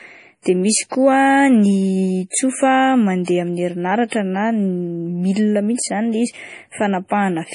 ,de misy koa ny tsofa mandeha amin'ny herinaratra na milina mihintsy izany ilay izy, fanapahana